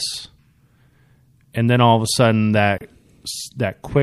and then all of a sudden that that quick